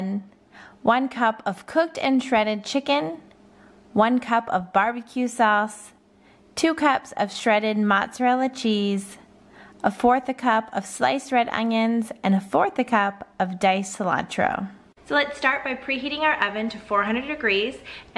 one cup of cooked and shredded chicken, one cup of barbecue sauce, 2 cups of shredded mozzarella cheese, a fourth a cup of sliced red onions, and a fourth a cup of diced cilantro. So let's start by preheating our oven to 400 degrees